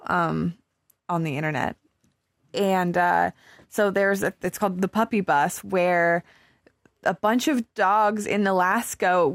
um, on the internet, and uh, so there's a, it's called the puppy bus where a bunch of dogs in Alaska